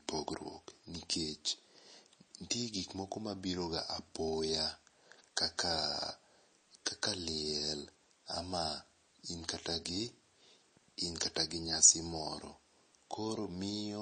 pogruok ,nikech nitie gik ma biro ga apoya kaka liel ama in kata gi in kata gi nyasi moro koro miyo